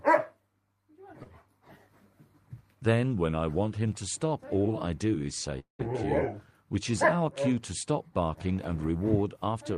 Then when I want him to stop, all I do is say thank you, which is our cue to stop barking and reward after